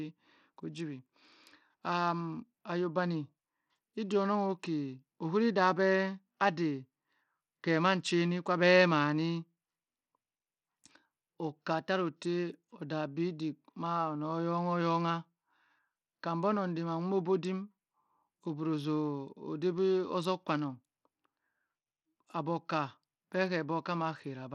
cojwy ayobang idionong oko sey caremanchery aborocur oyeroty odh bhy dyic ma omoh yongkyonah combor onodaman dhama obodim obrozoo odey bi ozor kwanong aborca behe obor chamacara obo